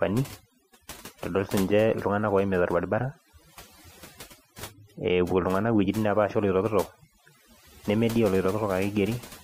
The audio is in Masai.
nitodol sii niche iltung'anak oimita olbaribara, epuo iltung'anak iwejitin nepashipasha oloitoktok, nemedii ake enkarna oloitokitok iiger ajo